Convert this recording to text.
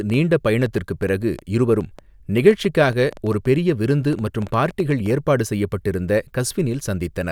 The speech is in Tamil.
நீண்ட பயணத்திற்குப் பிறகு, இருவரும், நிகழ்சிக்காக ஒரு பெரிய விருந்து மற்றும் பார்ட்டிகள் ஏற்பாடு செய்யப்பட்திருந்த கஸ்வினில் சந்தித்தனர்.